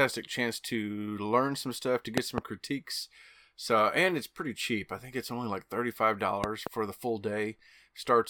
chance to learn some stuff, to get some critiques. So, and it's pretty cheap. I think it's only like $35 for the full day. Starts